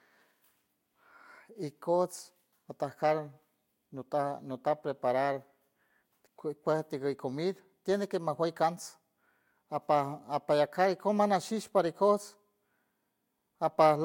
ikots atajcal nutac ñutac preparar cuet ati guey comid tiene que majuey cans apa apayacay comana shishpa de coids apa